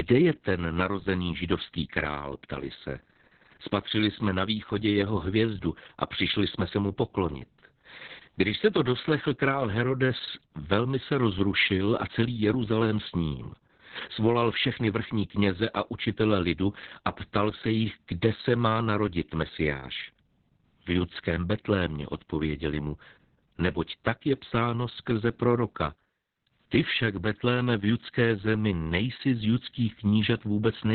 kde je ten narozený židovský král, ptali se. Spatřili jsme na východě jeho hvězdu a přišli jsme se mu poklonit. Když se to doslechl král Herodes, velmi se rozrušil a celý Jeruzalém s ním. Svolal všechny vrchní kněze a učitele lidu a ptal se jich, kde se má narodit Mesiáš. V judském Betlémě odpověděli mu, neboť tak je psáno skrze proroka – ty však, Betléme, v judské zemi nejsi z judských knížat vůbec